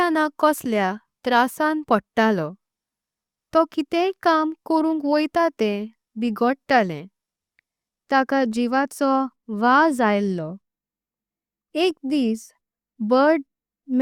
आंण कॊसले। त्रासां पडतलो तॊ कितें कायं करुंक वॊयतं ते। बिगडताले ताकां जीवाचॊ वास आयलॊ एक दिस। ताकां